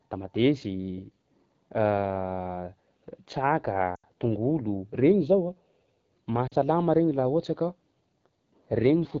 tamatesy, traka, tongolo regny zao a mahasalama regny laha ohatsa ka regny